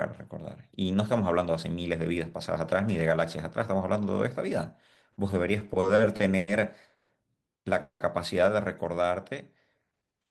recordar. Y no estamos hablando de hace miles de vidas pasadas atrás, ni de galaxias atrás, estamos hablando de esta vida. Vos deberías poder tener la capacidad de recordarte